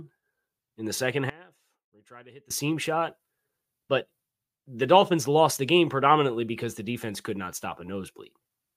in the second half, where he tried to hit the seam shot. But the Dolphins lost the game predominantly because the defense could not stop a nosebleed